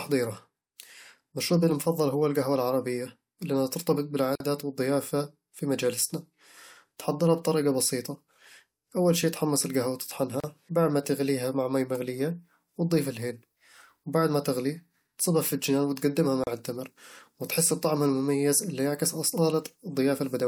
تحضيره؟ مشروبي المفضل هو القهوة العربية، لأنها ترتبط بالعادات والضيافة في مجالسنا تحضرها بطريقة بسيطة، أول شي تحمص القهوة وتطحنها، وبعد ما تغليها مع مي مغلية، وتضيف الهيل وبعد ما تغلي، تصبها في فنجان وتقدمها مع التمر، وتحس بطعمها المميز اللي يعكس أصالة الضيافة